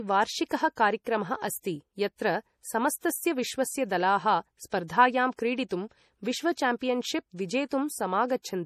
वार्षिकः कार्यक्रमः अस्ति, यत्र समस्तस्य विश्वस्य दलाः स्पर्धायां क्रीडितुं विश्व च्याम्पियन्शिप् विजेतुं समागच्छन्ति।